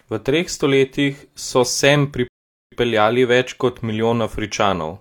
V treh stoletjih so sem pripeljali več kot milijon Afričanov.